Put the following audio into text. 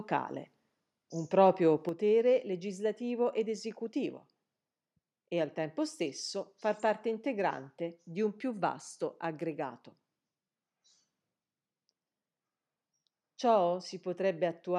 locale, un proprio potere legislativo ed esecutivo, e al tempo stesso far parte integrante di un più vasto aggregato. Ciò si potrebbe attuare